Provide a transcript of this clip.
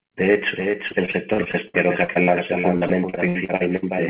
De hecho, el sector pesquero catalán se fundamenta principalmente